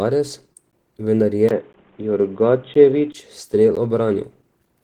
Tavares, vendar je Jorgačević strel obranil.